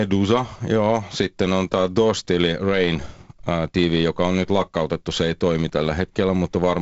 Medusa, joo. Sitten on tämä Dostili Rain TV, joka on nyt lakkautettu. Se ei toimi tällä hetkellä, mutta varmaan